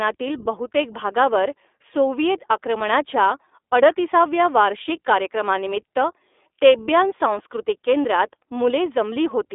बहुतेक भागावर सोव्हिएत आक्रमणाच्या अडतिसाव्या वार्षिक कार्यक्रमानिमित्त तेब्यान सांस्कृतिक केंद्रात मुले जमली होती.